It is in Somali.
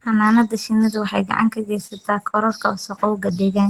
Xannaanada shinnidu waxay gacan ka geysataa kororka wasakhowga deegaanka.